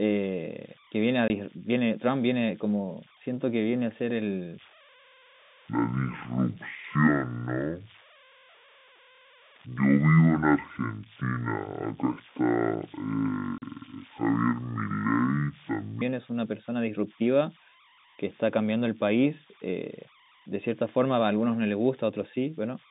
eh, que viene a, dis- viene, Trump viene como, siento que viene a ser el, la disrupción, ¿no? Yo vivo en Argentina, acá está eh, Javier Milei, también es una persona disruptiva que está cambiando el país. eh, de cierta forma, a algunos no les gusta, a otros sí, bueno,